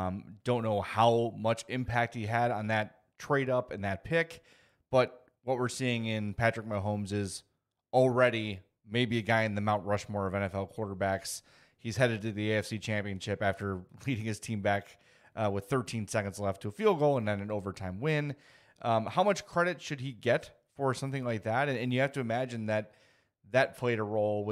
Um, don't know how much impact he had on that trade up and that pick, but what we're seeing in Patrick Mahomes is already maybe a guy in the Mount Rushmore of NFL quarterbacks. He's headed to the AFC Championship after leading his team back uh, with 13 seconds left to a field goal and then an overtime win. Um, how much credit should he get for something like that? And, and you have to imagine that that played a role with